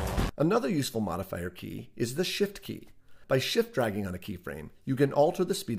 Another useful modifier key is the Shift key. By shift dragging on a keyframe, you can alter the speed